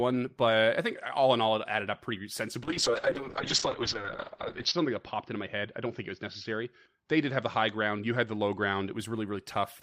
one, but I think all in all it added up pretty sensibly. So I, I don't. I just thought it was a, It's it's something that popped into my head. I don't think it was necessary. They did have the high ground. You had the low ground. It was really really tough.